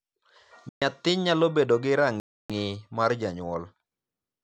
Nyathi nyalo bedo ka rang'ii mar janyuol.